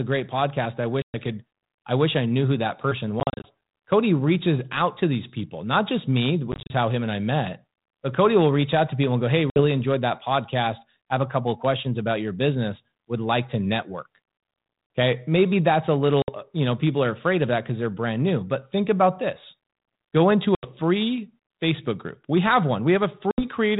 a great podcast. I wish I could I wish I knew who that person was." Cody reaches out to these people, not just me, which is how him and I met, but Cody will reach out to people and go, Hey, really enjoyed that podcast. Have a couple of questions about your business. Would like to network. Okay. Maybe that's a little, uh, you know, people are afraid of that because they're brand new. But think about this go into free Facebook group. We have one, we have a free creative